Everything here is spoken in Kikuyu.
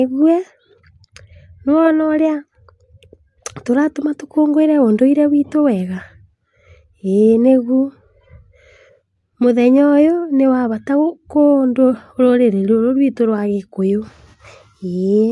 nĩgue? nĩwona ũrĩa tũratũma tũkũngũire ũndũire witũ wega?,ĩĩ nĩgu mũthenya ũyũ nĩwabata kwa rũrĩrĩ rũrũ rwitũ rwa gĩkũyũ, ĩĩ'.''